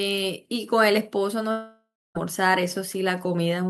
eh, y con el esposo nos almorzar. Eso sí, la comida